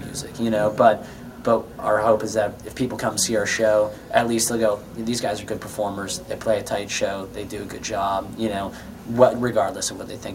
music, you know, but but our hope is that if people come see our show, at least they'll go, these guys are good performers. They play a tight show. They do a good job. You know, what, regardless of what they think